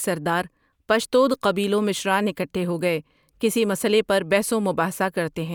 سردار پشتود قبیلو مشران اکھٹے ہوگۓ کسی مسلے پہ بحث و مباحثہ کرتے ہیں